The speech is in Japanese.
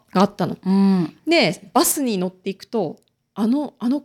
があったの。うん、でバスに乗っていくとあのあの